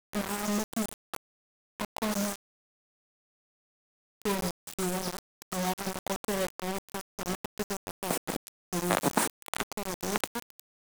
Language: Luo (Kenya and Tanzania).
Ma, mogik, okonyo kuom chiemo johala moko tere bucha, jomoko pidhe kaka ring'o. Gitere bucha